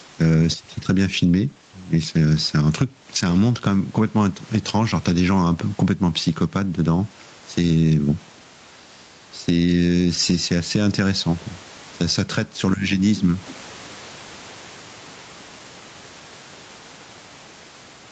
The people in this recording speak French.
Euh, c'est très, très bien filmé. Et c'est c'est un truc, c'est un monde quand même complètement étr- étrange. Genre, t'as des gens un peu complètement psychopathes dedans. C'est bon, c'est c'est c'est assez intéressant, quoi. Ça, ça traite sur l'eugénisme.